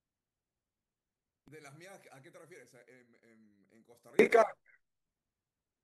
De las mías, ¿a qué te refieres? ¿En, en- en Costa Rica?